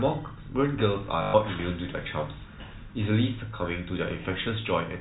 girls are not immune to their charms easily succumbing to their infectious joy and